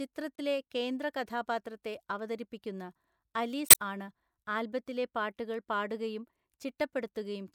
ചിത്രത്തിലെ കേന്ദ്രകഥാപാത്രത്തെ അവതരിപ്പിക്കുന്ന അലി ആണ് ആൽബത്തിലെ പാട്ടുകൾ പാടുകയും ചിട്ടപ്പെടുത്തുകയും